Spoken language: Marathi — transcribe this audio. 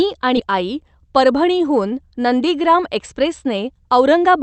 व आई परभणीहून नंदीग्राम एक्स्प्रेसने औरंगाबादला